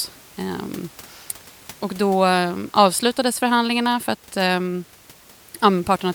Um, och då ehm, avslutades förhandlingarna för att um, parterna